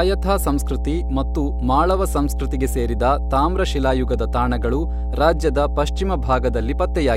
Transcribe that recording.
ಕಾಯಥಾ ಸಂಸ್ಕೃತಿ ಮತ್ತು ಮಾಳವ ಸಂಸ್ಕೃತಿಗೆ ಸೇರಿದ ತಾಮ್ರ ಶಿಲಾಯುಗದ ತಾಣಗಳು ರಾಜ್ಯದ ಪಶ್ಚಿಮ ಭಾಗದಲ್ಲಿ ಪತ್ತೆಯಾಗಿವೆ.